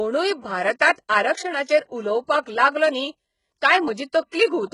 कोणूय भारतांत आरक्षणाचेर उलोवपाक लागलो न्ही, काय म्हजी तकली घुंवता.